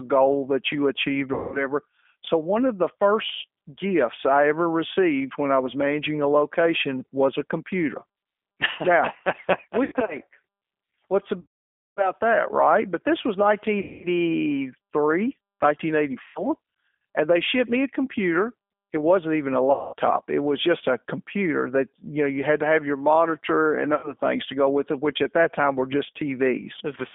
goal that you achieved whatever. So, one of the first gifts I ever received when I was managing a location was a computer. Now, we think, what's the about that, right? But this was 1983, 1984, and they shipped me a computer it wasn't even a laptop. It was just a computer that, you know, you had to have your monitor and things to go with it, which at that time were just TVs. It was the